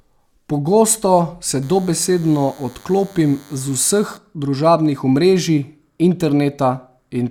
Pogosto se dobesedno odklopim z vseh družabnih omrežij, interneta in